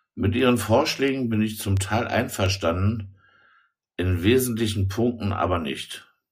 Mit Ihren Vorschlägen bin ich zum Teil einverstanden, in wesentlichen Punkten aber nicht.